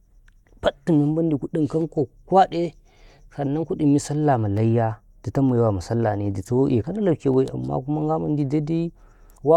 fattu memendi ku ɗinkanko ku haɗe sannan ku ɗinyi sallah ma laiye ditoh maiwa ma sallah ne ditoh ekaw na laukabai amma kuma innga mandi daidai waa